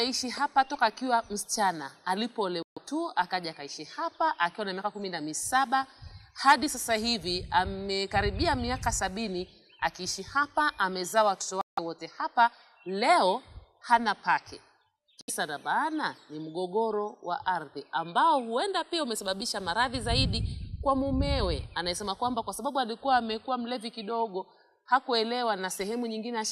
ameishi hapa toka akiwa msichana, alipoolewa tu akaja akaishi hapa akiwa na miaka kumi na misaba hadi sasa hivi amekaribia miaka sabini akiishi hapa. Amezaa watoto wake wote hapa, leo hana pake. Kisa na maana ni mgogoro wa ardhi ambao huenda pia umesababisha maradhi zaidi kwa mumewe, anayesema kwamba kwa sababu alikuwa amekuwa mlevi kidogo hakuelewa, na sehemu nyingine ya